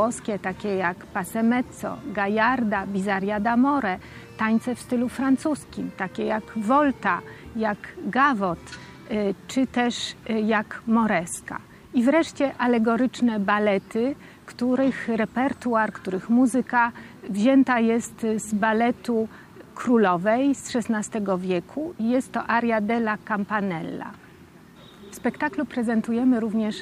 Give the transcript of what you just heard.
włoskie, takie jak passemezzo, gajarda, bizaria d'amore, tańce w stylu francuskim, takie jak volta, jak gavot, y, czy też y, jak moreska. I wreszcie alegoryczne balety których repertuar, których muzyka wzięta jest z baletu królowej z XVI wieku jest to aria della Campanella. W spektaklu prezentujemy również